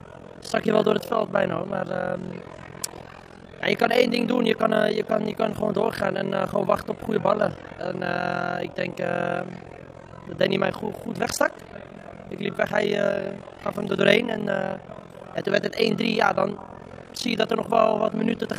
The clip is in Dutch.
zak je wel door het veld bijna hoor. Maar ehm, ja, je kan één ding doen, je kan, je kan, je kan gewoon doorgaan en gewoon wachten op goede ballen. En ik denk dat Danny mij goed wegstak. Ik liep weg, hij eh, gaf hem er doorheen. En eh, toen werd het 1-3. Ja, dan zie je dat er nog wel wat minuten te